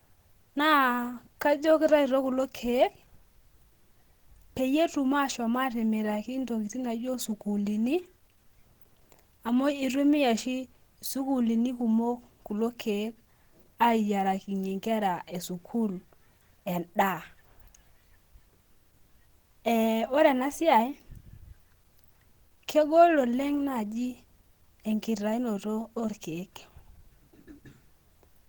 na kajo kitauto kulo kiek petum ashomobm atimiraki ntokitin nijo sukulini amu itumia oshi sukulini kumok kulo kiek ayierakinye nkera esukul endaa e ore enasai kegol oleng enkitaunoto orkiek